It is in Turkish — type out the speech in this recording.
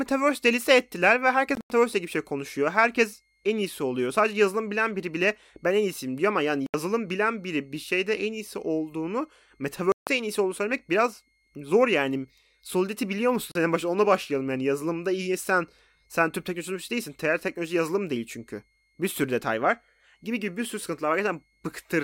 Metaverse delisi ettiler ve herkes Metaverse gibi şey konuşuyor. Herkes en iyisi oluyor. Sadece yazılım bilen biri bile ben en iyisiyim diyor ama yani yazılım bilen biri bir şeyde en iyisi olduğunu Metaverse'de en iyisi olduğunu söylemek biraz zor yani. Solidity biliyor musun? Senin başta onunla başlayalım yani. Yazılımda iyiysen sen tüp teknolojisi değilsin. TR teknoloji yazılım değil çünkü. Bir sürü detay var. Gibi gibi bir sürü sıkıntılar var. Gerçekten bıktırdılar